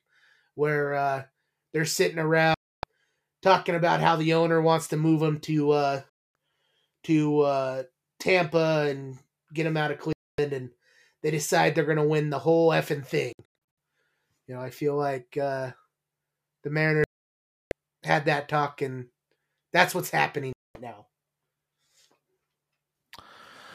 where uh, they're sitting around talking about how the owner wants to move them to uh, to uh, Tampa and get them out of Cleveland, and they decide they're going to win the whole effing thing. You know, I feel like uh, the Mariners had that talk, and that's what's happening now.